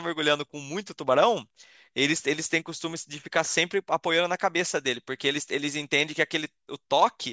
mergulhando com muito tubarão, eles, eles têm costume de ficar sempre apoiando na cabeça dele, porque eles, eles entendem que aquele o toque